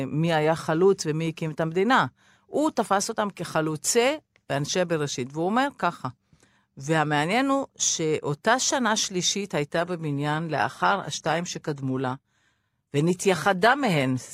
מי היה חלוץ ומי הקים את המדינה. הוא תפס אותם כחלוצי ואנשי בראשית, והוא אומר ככה, והמעניין הוא שאותה שנה שלישית הייתה במניין לאחר השתיים שקדמו לה, ונתייחדה מהן,